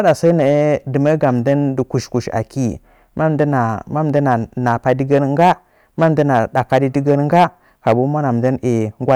taɗa səə nə'ə dɨmə'əga mɨndən dɨ kush kush akii. Ma mɨndəna, na mɨndəna nhapa digən ngga, ma mɨndəna dakadɨ digən ngga kabuu mwanachi nggwa